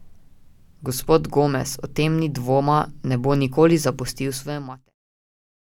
Gospod Gomez, o tem ni dvoma, ne bo nikoli zapustil svoje matere.